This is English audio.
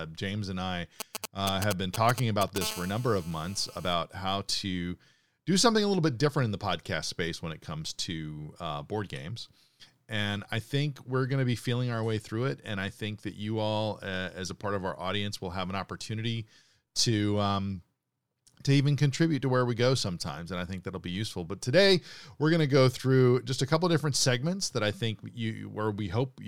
James and I uh, have been talking about this for a number of months about how to do something a little bit different in the podcast space when it comes to uh, board games. And I think we're going to be feeling our way through it. And I think that you all, uh, as a part of our audience, will have an opportunity to um, to even contribute to where we go sometimes and i think that'll be useful but today we're going to go through just a couple different segments that i think you where we hope you